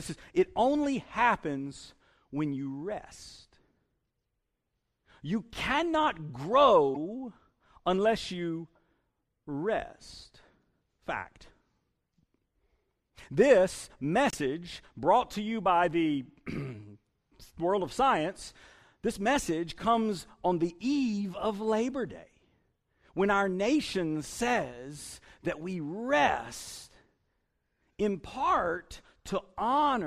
This is it only happens when you rest. You cannot grow unless you rest. Fact. This message brought to you by the world of science this message comes on the eve of Labor Day when our nation says that we rest in part to honor